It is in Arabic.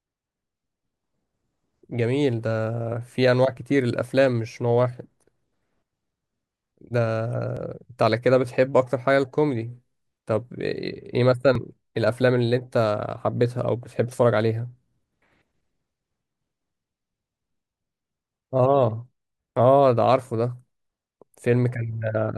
جميل ده في انواع كتير الافلام مش نوع واحد ده انت على كده بتحب اكتر حاجه الكوميدي طب ايه إيه مثلا الافلام اللي انت حبيتها او بتحب تتفرج عليها اه اه ده عارفه ده فيلم كان